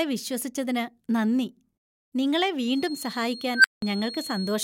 വിശ്വസിച്ചതിന് നന്ദി. നിങ്ങളെ വീണ്ടും സഹായിക്കാൻ ഞങ്ങൾക്ക്